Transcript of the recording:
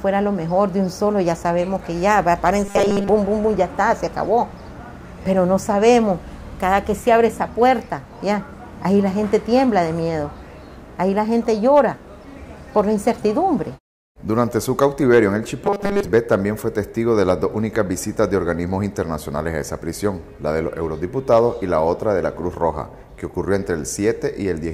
fuera lo mejor de un solo, ya sabemos que ya, párense ahí, bum, bum, bum, ya está, se acabó. Pero no sabemos cada que se abre esa puerta, ya, ahí la gente tiembla de miedo, ahí la gente llora por la incertidumbre. Durante su cautiverio en el Chipote, Lisbeth también fue testigo de las dos únicas visitas de organismos internacionales a esa prisión, la de los eurodiputados y la otra de la Cruz Roja, que ocurrió entre el 7 y el